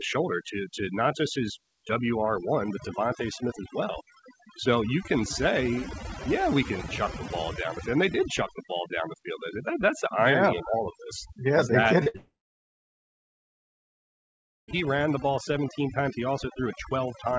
shoulder to to not just his WR1, but DeVonta Smith as well. So you can say, yeah, we can chuck the ball down the field. And they did chuck the ball down the field. That, that's the irony yeah. in all of this. Yeah, they that, did it he ran the ball 17 times, he also threw it 12